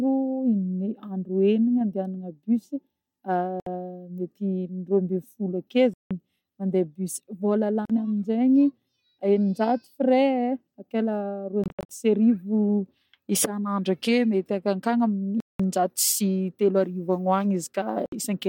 in- andro enigna andiagnana bus, mety in-droambifolo ake zegny mandeha bus. Vôla lany aminjegny eninjato frais roanjato sy arivo isanandro ake mety akagnikagny amin'ny eninjato sy teloarivo agny ho agny izy koà